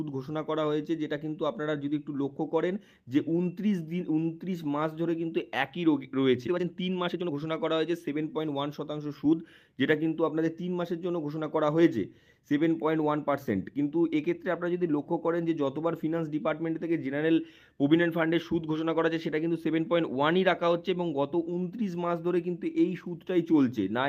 ঘোষণা করা হয়েছে যেটা কিন্তু আপনারা যদি একটু লক্ষ্য করেন যে উনত্রিশ দিন উনত্রিশ মাস ধরে কিন্তু একই রয়েছে পাচ্ছেন তিন মাসের জন্য ঘোষণা করা হয়েছে সেভেন পয়েন্ট ওয়ান শতাংশ সুদ যেটা কিন্তু আপনাদের তিন মাসের জন্য ঘোষণা করা হয়েছে সেভেন পয়েন্ট ওয়ান পার্সেন্ট কিন্তু এক্ষেত্রে আপনারা যদি লক্ষ্য করেন যে যতবার ফিনান্স ডিপার্টমেন্ট থেকে জেনারেল প্রভিডেন্ট ফান্ডের সুদ ঘোষণা করা হয়েছে সেটা কিন্তু সেভেন পয়েন্ট ওয়ানই রাখা হচ্ছে এবং গত উনত্রিশ মাস ধরে কিন্তু এই সুদটাই চলছে না